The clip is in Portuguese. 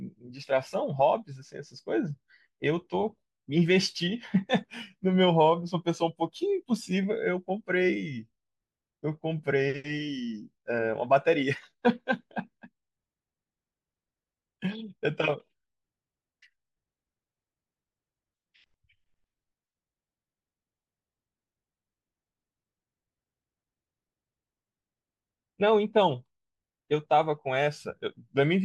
em distração, hobbies, assim, essas coisas, eu tô me investi no meu hobby, sou uma pessoa um pouquinho impossível. Eu comprei, eu comprei é, uma bateria. Eu tava- Não, então, eu tava com essa, eu,